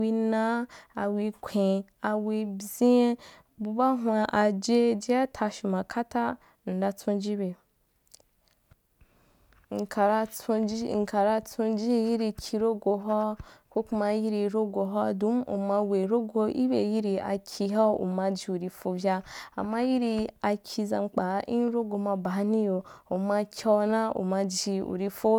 naa awikwen, awi byina bu baa hun’a, aje je atash unma kata nda tsunji be, nkara tsunji – nkara tsunji yiri kirogo hoa, ko kuma yiri, rogo hoa don uma we rogo ibe yirì aki hau umaji urī fovya, amma yirì aki zankpaa inrogo ma baani yoni uma kyauna umaji urî